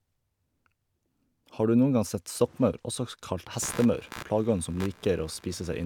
Har du noen gang sett stokkmaur, også kalt hestemaur, plageånden som liker å spise seg